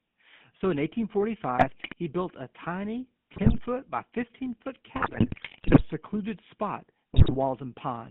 So in 1845, he built a tiny 10 foot by 15 foot cabin in a secluded spot near Walden Pond.